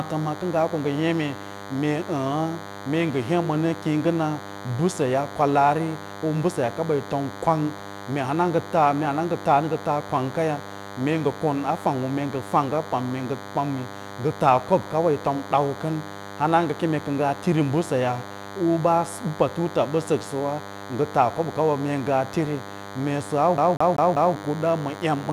maatəma kə ngaa ko ngə heme, mee ə̌ə̌yə mee ngə hěme nə ki yi na mbəsayaa kwalaari kuma mbəseyaa kabayi tom kwang mee hana ngə faanə, hana ngə taan nə a tom kwang kaya mee ngə kou a fanggo mee ngə fəngga pam dau kən hana ngə keeme kə ngaa tiri mbəsaeyaa un ɓaasə patu ɓə səksəwa, ngə taa kon kawa mee ngaa tiri mee saa kuɗa ma emɓəngga